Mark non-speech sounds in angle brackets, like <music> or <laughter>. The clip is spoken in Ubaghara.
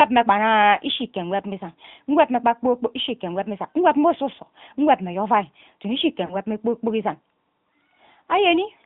mme gba <hesitation> nna ishi ke nweb mme isan nwob mme gba kpor kpok ishi ke nweb mme isan nweb mme ususo nweb mme ayo ovai duduk ishi ke nwob mme kpor kpok isan <noise> anyeni